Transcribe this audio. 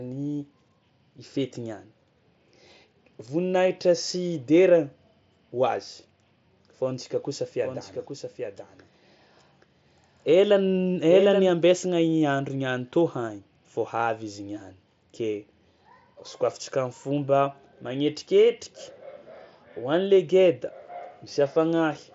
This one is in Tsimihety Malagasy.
ny hifety niany, voninahitra sy dera ho azy fô antsika kosa fiadanagna. Ela n- ela niambesagna i andro niany to hagny fô havy izy niany ke sokafantsika am'fomba magnetriketriky ho an'le geda misy afagnahy,